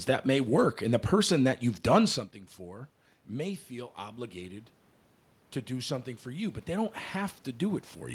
that may work, and the person that you've done something for may feel obligated to do something for you, but they don't have to do it for